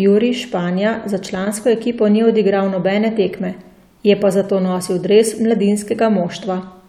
Jurij Španja za člansko ekipo ni odigral nobene tekme, je pa zato nosil dres mladinskega moštva.